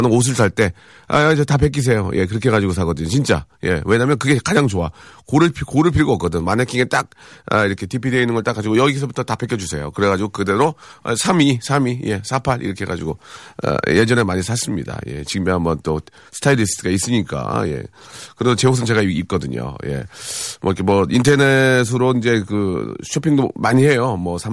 옷을 살 때, 아, 이제 다 베끼세요. 예, 그렇게 가지고 사거든요. 진짜. 예, 왜냐면 그게 가장 좋아. 고를, 고를 필요가 없거든. 마네킹에 딱, 아, 이렇게 디피되어 있는 걸 딱 가지고 여기서부터 다 베껴주세요. 그래가지고 그대로, 아, 32, 32, 예, 48 이렇게 가지고 아, 예전에 많이 샀습니다. 예, 지금에 한번 또 스타일리스트가 있으니까, 아, 예. 그래도 제 옷은 제가 입거든요. 예. 뭐 이렇게 뭐 인터넷으로 이제 그 쇼핑도 많이 해요. 뭐